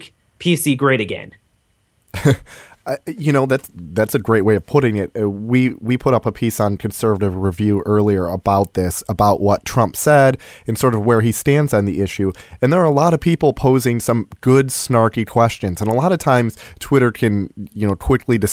PC great again? you know that's that's a great way of putting it. Uh, we we put up a piece on Conservative Review earlier about this, about what Trump said and sort of where he stands on the issue. And there are a lot of people posing some good snarky questions, and a lot of times Twitter can you know quickly